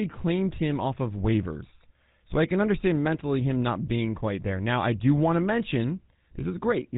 claimed him off of waivers. So I can understand mentally him not being quite there. Now, I do want to mention this is great. You